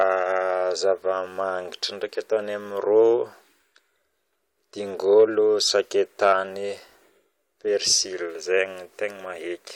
Raha zavamagnitry ndraiky ataonay am rô: dingolo sakaitany percile zagny no tegna maheky